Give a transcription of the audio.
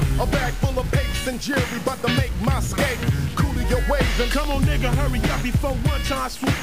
a bag full of papes and jewelry, about to make my escape your ways and come on, nigga, hurry up before one time swoop